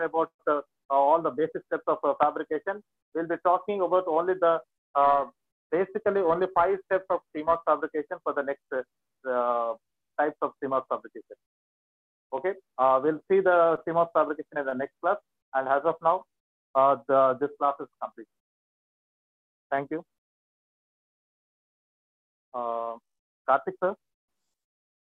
about uh, all the basic steps of fabrication. We'll be talking about only the basically only five steps of CMOS fabrication for the next uh, types of CMOS fabrication. Okay, uh, we'll see the CMOS fabrication in the next class. And as of now, uh, the, this class is complete. Thank you. Uh, Karthik, sir?